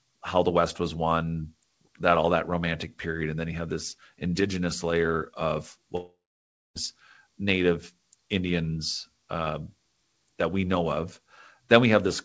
how the West was won, that all that romantic period and then you have this indigenous layer of what as native indians uh, that we know of then we have this